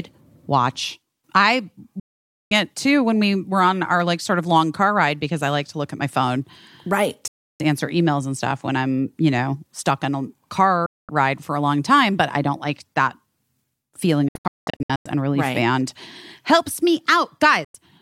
watch. I it too when we were on our like sort of long car ride because I like to look at my phone. Right. answer emails and stuff when I'm, you know, stuck on a car ride for a long time, but I don't like that feeling of car sickness and relief right. band helps me out. Guys,